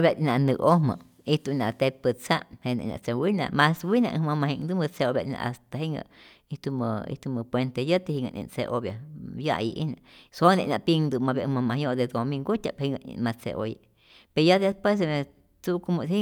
tze'opya't'ijna nä'ojmä, ijtu'ijna tepä tza' jenä'ijna, pe wina mas wina äj mamaji'nhtumä tzeopya't'ijna hasta jinhä ijtumä ijtumä puente yäti, jinhä't'ijna tze'opya, ya'yi'ijna, sone'ijna pyinhtu'mapya äj mama' yo'te domingutya'p, jentyä't'ij ma tze'oye, pe ya despues de je tzu'kumu't jinhä,